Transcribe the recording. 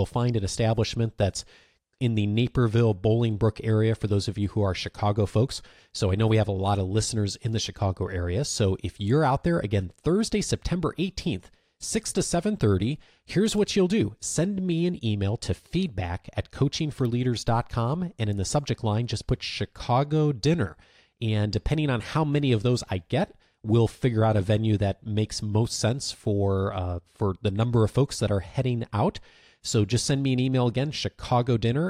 find an establishment that's in the Naperville Bolingbrook area for those of you who are Chicago folks. So I know we have a lot of listeners in the Chicago area. So if you're out there again Thursday, September 18th, 6 to 7:30, here's what you'll do. Send me an email to feedback at coachingforleaders.com and in the subject line just put Chicago dinner. And depending on how many of those I get, we'll figure out a venue that makes most sense for uh, for the number of folks that are heading out. So just send me an email again, Chicago Dinner,